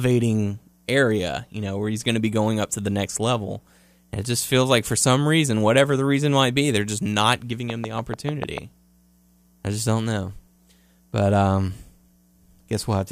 elevating area, you know, where he's going to be going up to the next level. And it just feels like for some reason, whatever the reason might be, they're just not giving him the opportunity. I just don't know. But um guess we'll have to